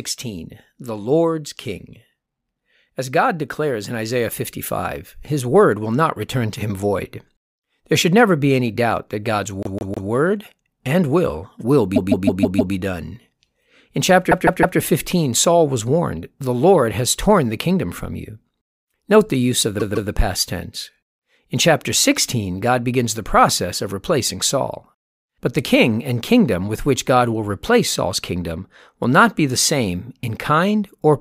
16, the Lord's King. As God declares in Isaiah 55, his word will not return to him void. There should never be any doubt that God's word and will will be done. In chapter 15, Saul was warned, The Lord has torn the kingdom from you. Note the use of the past tense. In chapter 16, God begins the process of replacing Saul. But the king and kingdom with which God will replace Saul's kingdom will not be the same in kind or